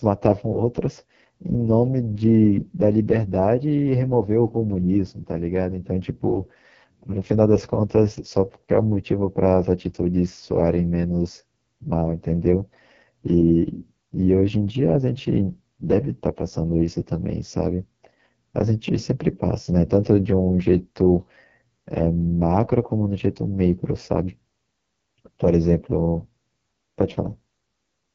matavam outras em nome de, da liberdade e remover o comunismo, tá ligado? Então, tipo, No final das contas, só porque é um motivo para as atitudes soarem menos mal, entendeu? E, e hoje em dia a gente deve estar passando isso também, sabe? A gente sempre passa, né? Tanto de um jeito é, macro como de um jeito micro, sabe? Por exemplo, pode falar.